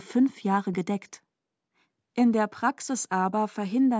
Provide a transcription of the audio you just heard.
fünf Jahre gedeckt. In der Praxis aber verhindern